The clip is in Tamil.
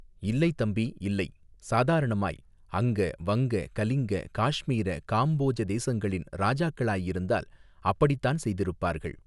இல்லை தம்பி இல்லை சாதாரணமாய் அங்க வங்க கலிங்க காஷ்மீர காம்போஜ தேசங்களின் ராஜாக்களாயிருந்தால் அப்படித்தான் செய்திருப்பார்கள்.